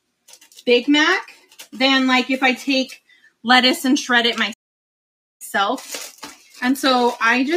Big Mac than like if I take lettuce and shred it myself. And so I